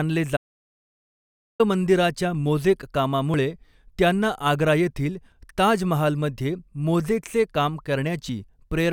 मानले जगमंदिराच्या मोजेक कामामुळे त्यांना आग्रा येथील ताजमहालमध्ये मोजेकचे काम करण्याची प्रेरणा